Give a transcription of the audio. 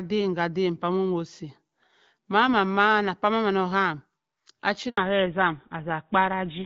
bani-ka bam ba momo si-a manan ma paman onno obhaun achinna ke ezam asa pa k para agi